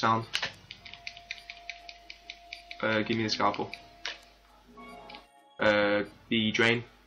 Uh, give me the scalpel. Uh, the drain,